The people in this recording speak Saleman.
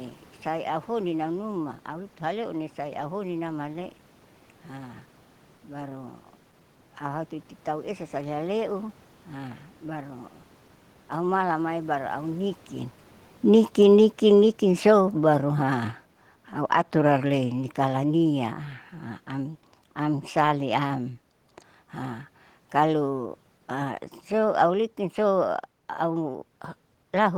saya saiahoni nam numa aulutu ahelu sau ninamale baru ahoiti tau esa haleu baru au malabai baru aunikin nikin nikin nikin sou baru au aturale ini talania am saliam kalo sou aulikin sou au lahunoi